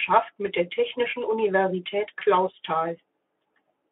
mit der Technischen Universität Clausthal.